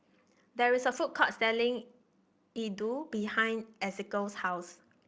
there is a food court selling Iaddu behind Ezequiel's house